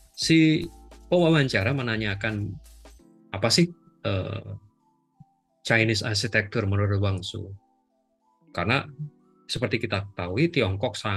Si pewawancara menanyakan apa sih uh, Chinese arsitektur menurut Wang Su. Karena seperti kita ketahui Tiongkok